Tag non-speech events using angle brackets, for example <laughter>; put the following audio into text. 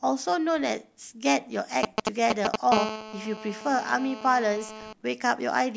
also known as <unintelligible> get your act together or if you prefer army parlance wake up your